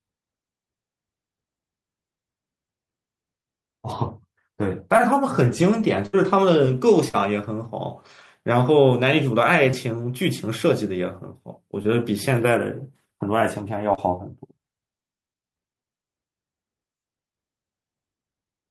哦，对，但是他们很经典，就是他们的构想也很好，然后男女主的爱情剧情设计的也很好，我觉得比现在的很多爱情片要好很多。